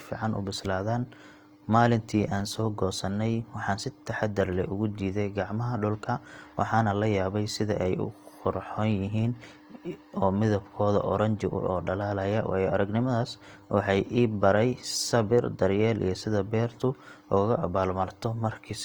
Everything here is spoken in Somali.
fiican u bislaadaan. Maalintii aan soo goosanay, waxaan si taxaddar leh ugu jiiday gacmaha dhulka, waxaana la yaabay sida ay u qurxoon yihiin oo midabkooda oranjo u dhalaalayo. Waayo-aragnimadaas waxay i baray sabir, daryeel, iyo sida beertu ugaaga abaalmarto marka si